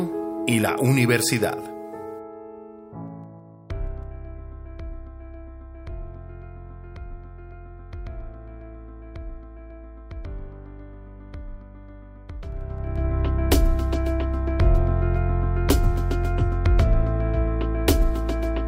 y la Universidad.